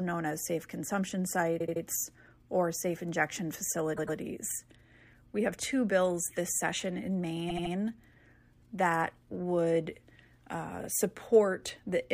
known as safe consumption sites or safe injection facilities. We have two bills this session in Maine that would uh, support the